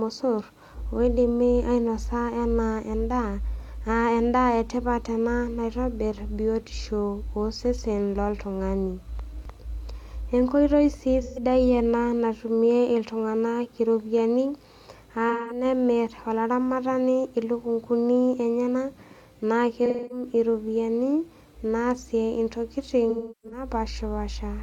ilmosor oidimi ainosa anaa endaa, endaa e tipat ena naitobir biotisho osesen loltung'ani. Enkoitoi sii sidai ena natumie iltung'ana iropiani aa tenemir olaramatani ilukunguni enyena naa iropiani naasie intokitin napaashipaasha